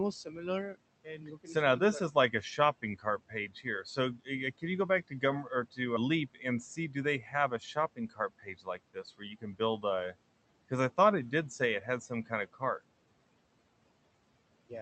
similar so now this is like a shopping cart page here. So uh, uh can you go back to Gum or to uh, Leap and see do they have a shopping cart page like this where you can build a? Because I thought it did say it had some kind of cart. Yeah,